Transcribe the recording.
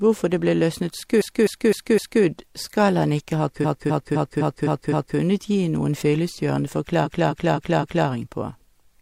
Hvorfor det ble løsnet skudd skal han ikke ha kunnet gi noen fyllestgjørende forklaring på.